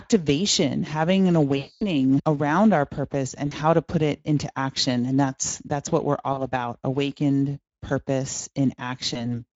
activation, having an awakening around our purpose and how to put it into action. And that's that's what we're all about, awakened purpose in action.